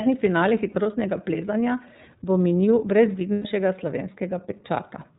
finale hitrostnega plezanja bo minil brez vidnejšega slovenskega pečata.